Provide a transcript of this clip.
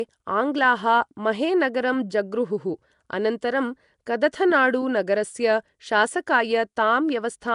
आङ्ग्लाः महे नगरं जग्रुहुः अनन्तरं कदथनाडु नगरस्य शासकाय तां व्यवस्थां